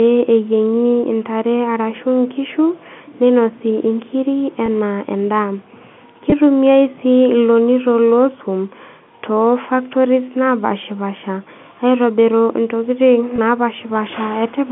pee neyieng'i intare arashu inkishu, neinosi inkiri anaa endaa. Keitumiai sii ilonito loo isuum too ifaktoris napaashipaasha aitobiru intokitin napashapasha kumok e